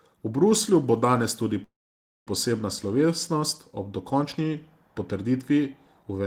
V Bruslju bo danes tudi posebna slovesnost ob dokončni potrditvi